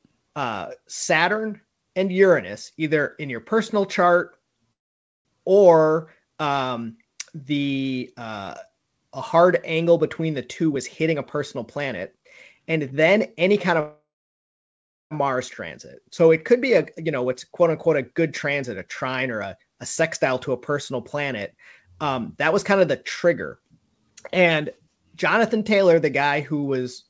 uh, Saturn and Uranus either in your personal chart or um, the uh, a hard angle between the two was hitting a personal planet and then any kind of Mars transit. So it could be a, you know, what's quote unquote a good transit, a trine or a, a sextile to a personal planet. Um, that was kind of the trigger. And Jonathan Taylor, the guy who was